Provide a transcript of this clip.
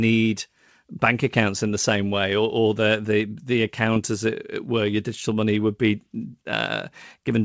need bank accounts in the same way, or, or the, the, the account, as it were, your digital money would be uh, given